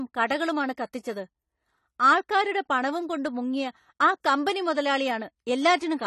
കടകളും ആണ് കത്തിച്ചത്; ആൾക്കാരുടെ പണവുംകൊണ്ട് മുങ്ങിയ ആ കമ്പനി മുതലാളിയാണ് എല്ലാറ്റിനും